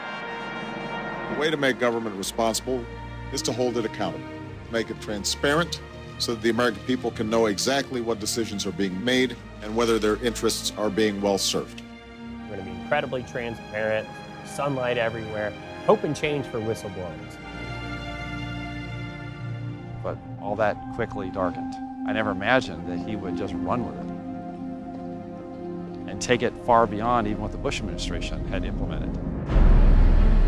The way to make government responsible is to hold it accountable, make it transparent so that the American people can know exactly what decisions are being made and whether their interests are being well served. We're going to be incredibly transparent, sunlight everywhere, hope and change for whistleblowers but all that quickly darkened. I never imagined that he would just run with it and take it far beyond even what the Bush administration had implemented.